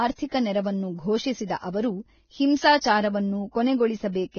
ಆರ್ಥಿಕ ನೆರವನ್ನು ಘೋಷಿಸಿದ ಅವರು, ಹಿಂಸಾಚಾರವನ್ನು ಕೊನೆಗೊಳಿಸಬೇಕೆಂದು